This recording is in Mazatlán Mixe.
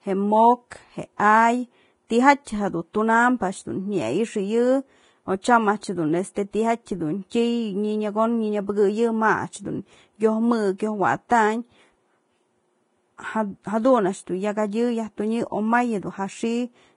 je mo'ok, je a'ay, tujatyë jedun tunam je a'ax nya ayxayë o tyam a'ax dun tyjatyë tyëy, nyënëkonë nyënebëkëyi ma a'ax dun yoj mëjk yoj wa'atanyë ja- jadun a'ax dun yak jatyë yaj tunyë o may jadun ja xi'i